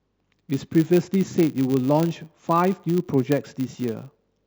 it's previously said it would launch five new projects this year